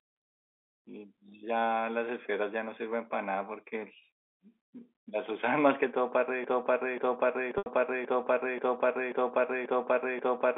Y ya las esferas ya no sirven para nada porque las usan más que todo para revivir Sí,